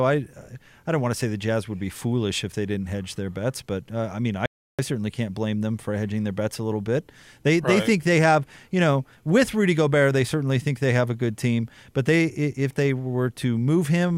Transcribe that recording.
I, I don't want to say the Jazz would be foolish if they didn't hedge their bets, but uh, I mean I certainly can't blame them for hedging their bets a little bit. They right. they think they have, you know, with Rudy Gobert, they certainly think they have a good team, but they if they were to move him